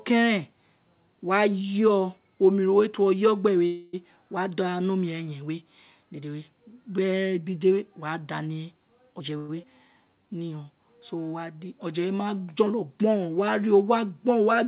keren wa yoo oini ro we ti wo yo gbe we wo wa da ni omi eyen we dede we gbe ide we wada ni oje we ni iyonghon so, wowa di ọjẹ we ma jọlọ gboron wo wa rii o wa gboron wo